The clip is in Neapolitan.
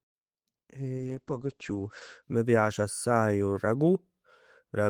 E poi che chiù. M' piace assaje 'o ragù.